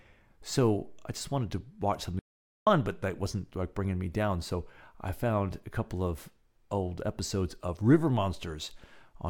So I just wanted to watch something fun, but that wasn't like bringing me down. So I found a couple of old episodes of River Monsters on